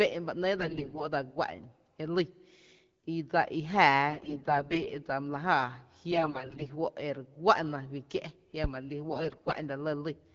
bé’n ba ‘néé’ e dse guá’n e lýn i dsa i dsa i jáaá dsa i bee’ i jáá my la jáaá jiama re lí fó’ e re gua’na fí kié’ jiama re lí fó’ ere guá’n e la lɇ lyn,